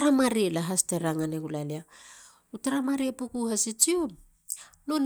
marei te ranga negulia. u tara marei puku has tsiom. nonei